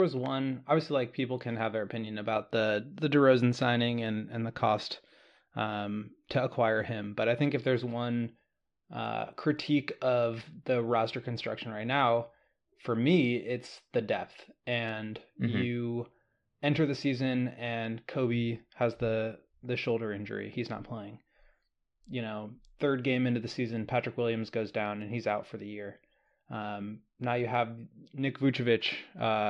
was one, obviously, like people can have their opinion about the the DeRozan signing and and the cost um, to acquire him, but I think if there's one uh, critique of the roster construction right now, for me, it's the depth, and mm-hmm. you enter the season and Coby has the the shoulder injury. He's not playing. You know, third game into the season, Patrick Williams goes down and he's out for the year. Um, now you have Nick Vucevic uh,